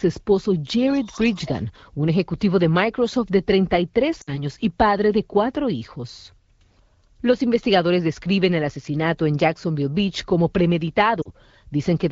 esposo Jared Bridgman, un ejecutivo de Microsoft de 33 años y padre de cuatro hijos. Los investigadores describen el asesinato en Jacksonville Beach como premeditado. Dicen que